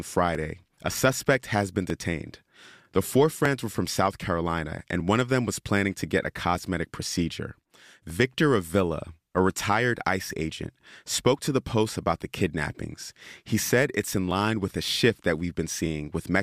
Friday. A suspect has been detained. The four friends were from South Carolina, and one of them was planning to get a cosmetic procedure. Victor Avila, a retired ICE agent, spoke to the Post about the kidnappings. He said it's in line with a shift that we've been seeing with